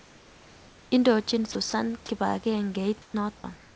Indochin Susan kibang'engeit noton.